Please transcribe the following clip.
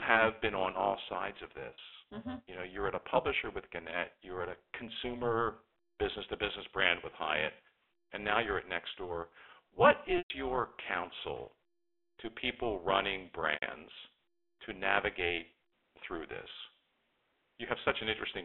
have been on all sides of this. Mm-hmm. You know, you're at a publisher with Gannett, you're at a consumer business to business brand with Hyatt, and now you're at Nextdoor. What is your counsel to people running brands to navigate through this? you have such an interesting